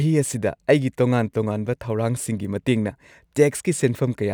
ꯆꯍꯤ ꯑꯁꯤꯗ ꯑꯩꯒꯤ ꯇꯣꯉꯥꯟ-ꯇꯣꯉꯥꯟꯕ ꯊꯧꯔꯥꯡꯁꯤꯡꯒꯤ ꯃꯇꯦꯡꯅ ꯇꯦꯛꯁꯀꯤ ꯁꯦꯟꯐꯝ ꯀꯌꯥ